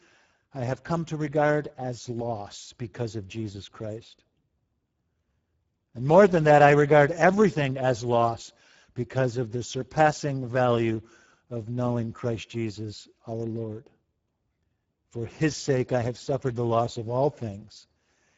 I have come to regard as loss because of Jesus Christ. And more than that, I regard everything as loss because of the surpassing value of knowing Christ Jesus our Lord. For his sake, I have suffered the loss of all things